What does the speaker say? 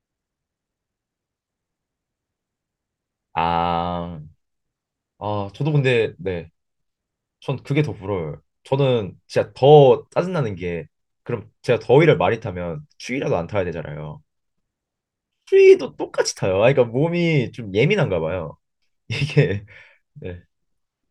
아, 아, 저도 근데, 네. 전 그게 더 부러워요. 저는 진짜 더 짜증나는 게, 그럼 제가 더위를 많이 타면 추위라도 안 타야 되잖아요. 추위도 똑같이 타요. 아, 그러니까 몸이 좀 예민한가 봐요. 이게 네.